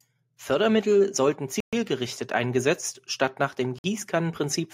Fördermittel sollten zielgerichtet eingesetzt statt nach dem Gießkannen-Prinzip